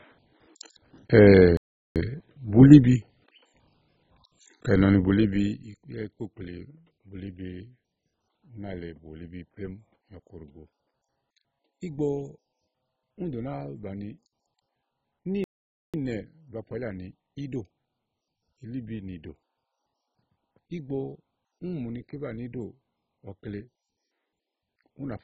búlíbi ka ì nɔ ni bulíbi yá ìí kpokplìí bulíbi, ú nà lèe bùlíbi plémú nyo ɔku ɖìigbo. ígbɔ úni dò nàáa bàni níìnɛ̀ɛ, ba kpalíà ni íɖò ilíbì nìɖò, ígbɔ úni mù ni ké banìu íɖòò ɔkle, ú nàfá